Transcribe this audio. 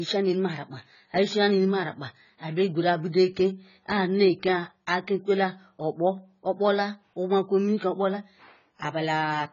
sha nu hne rakpa ayishikwole nu hne rakpa, abeqwera bido-eken ahadinekea, akekuwla okpo, okpola wuqwakwoi minikam okpola abaliutor